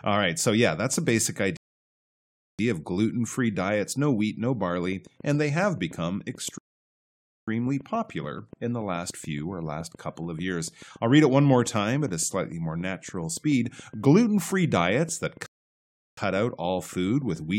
All right, so yeah, that's a basic idea of gluten free diets, no wheat, no barley, and they have become extremely popular in the last few or last couple of years. I'll read it one more time at a slightly more natural speed. Gluten free diets that cut out all food with wheat,